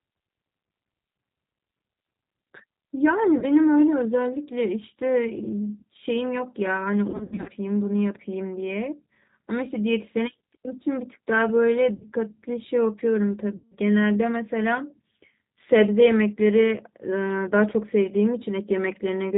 Yani benim öyle özellikle işte şeyim yok ya hani onu yapayım bunu yapayım diye. Ama işte diyetisyene gittiğim için bir tık daha böyle dikkatli şey yapıyorum tabii. Genelde mesela sebze yemekleri e, daha çok sevdiğim için et yemeklerine